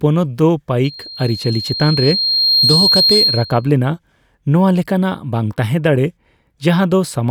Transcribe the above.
ᱯᱚᱱᱚᱛ ᱫᱚ ᱯᱟᱭᱤᱠ ᱟᱹᱨᱤᱼᱪᱟᱹᱞᱤ ᱪᱮᱛᱟᱱ ᱨᱮ ᱫᱚᱦᱚ ᱠᱟᱛᱮᱜ ᱨᱟᱠᱟᱵ ᱞᱮᱱᱟ, ᱱᱚᱣᱟ ᱞᱮᱠᱟᱱᱟᱜ ᱵᱟᱝ ᱛᱟᱦᱮᱸᱱ ᱫᱟᱲᱮ ᱡᱟᱡᱟᱸᱫᱚ